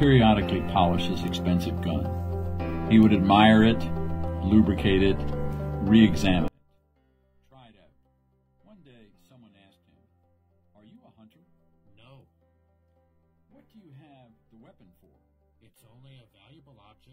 periodically polish his expensive gun. He would admire it, lubricate it, re examine it, try it out. One day, someone asked him, Are you a hunter? No. What do you have the weapon for? It's only a valuable object